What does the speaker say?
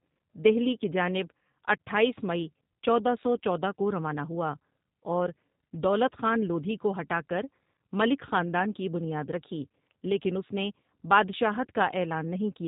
دہلی کی جانب اٹھایس مئی، چودہ سو چودہ کو روانہ ہوا اور دولت خان لودھی کو ہٹا کر ملک خاندان کی بنیاد رکھی لیکن اس نے بادشاہت کا اعلان نہیں